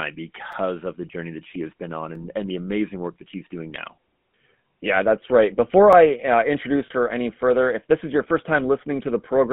I, because of the journey that she has been on and, and the amazing work that she's doing now. Yeah, that's right. Before I uh, introduce her any further, if this is your first time listening to the program,